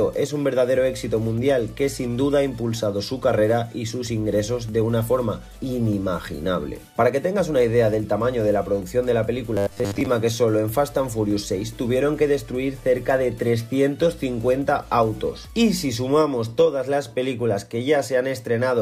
es un verdadero éxito mundial que sin duda ha impulsado su carrera y sus ingresos de una forma in inimaginable. Para que tengas una idea del tamaño de la producción de la película, se estima que solo en Fast and Furious 6 tuvieron que destruir cerca de 350 autos. Y si sumamos todas las películas que ya se han estrenado,